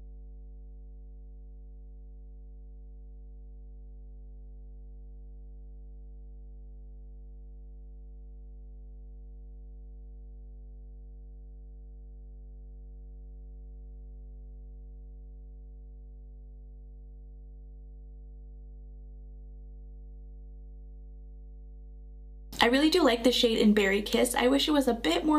I really do like the shade in Berry Kiss. I wish it was a bit more